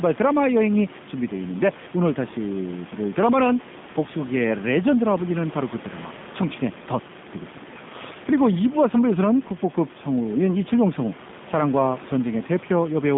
드라마 여행이 준비되어 있는데, 오늘 다시 들을 드라마는 복수계 레전드라 불리는 바로 그 드라마, 청춘의 덫. 되겠습니다. 그리고 2부와 3부에서는 국보급 성우인 이철용 성우, 사랑과 전쟁의 대표 여배우